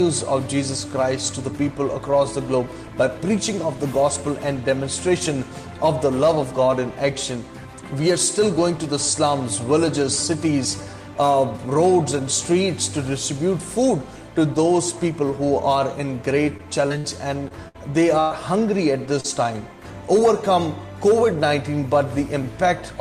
news of Jesus Christ to the people across the globe by preaching of the gospel and demonstration of the love of God in action. We are still going to the slums, villages, cities, uh, roads, and streets to distribute food to those people who are in great challenge and they are hungry at this time. Overcome COVID 19, but the impact of